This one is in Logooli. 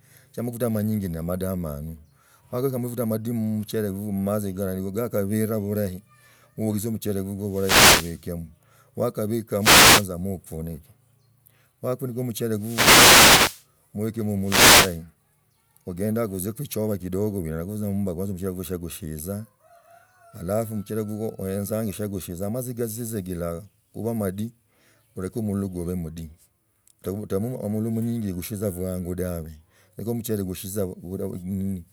shia amaguta amanyinji na amadamanu wagaeka amaguta amadi mmatzi gala ni gala gabiila bulahi moiguze machere guguso bulahi moobikama waka bikamo kwanza mofunishi wakafunisha muchele gugwa gula ndiyo moekemo mulo burahi agendako ojiako choba kidogo noellako tza amumba kwanza oshira tza kushiiza halaru muchele gukwo oenzange shia gushi omatzi kazigila kuba omandi oleki mmulo kuba omudi otabu mulo omwinji kushiza obwangu dabe olake tza omushe kuzizaa